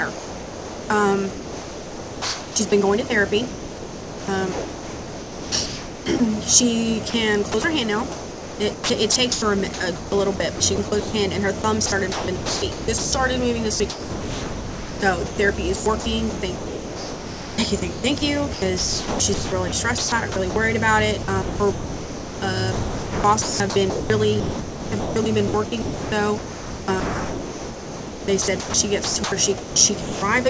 Um, she's been going to therapy. Um, she can close her hand now. It, it takes her a, a, a, little bit, but she can close her hand, and her thumb started moving this week. Just started moving this week. Her thumb just started. So the therapy is working. Thank you, thank you, thank you, thank you, because you know, she's been really stressed about it, really worried about it. Um, her uh, her bosses have been really have really been working with her though. Um, they said once she gets to where she she can drive